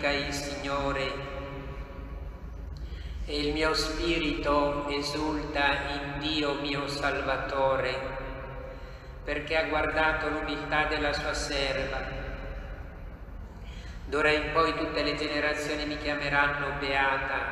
il Signore e il mio spirito esulta in Dio mio Salvatore, perché ha guardato l'umiltà della sua serva D'ora in poi tutte le generazioni mi chiameranno beata.